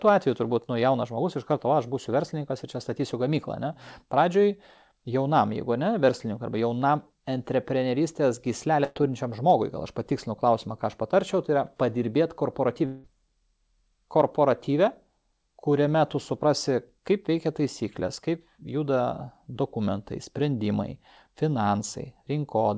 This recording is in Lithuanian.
retu atveju turbūt nu, jaunas žmogus iš karto, va, aš būsiu verslininkas ir čia statysiu gamyklą. Ne? Pradžioj jaunam, jeigu ne, verslininkui arba jaunam entrepreneristės gislelę turinčiam žmogui, gal aš patikslinu klausimą, ką aš patarčiau, tai yra padirbėti korporatyvę. Korporatyvę, kuriame tu suprasi, kaip veikia taisyklės, kaip juda dokumentai, sprendimai, finansai, rinkodara,